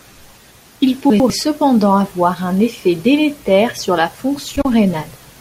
Il pourrait cependant avoir un effet délétère sur la fonction rénale.